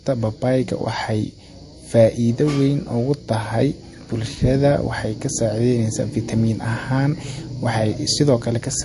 babayga waxeey faida weyn ogu tahay bulshada wxeey ka sacideyneysaa vitamin ahaan ,waxeey sidoo kale ka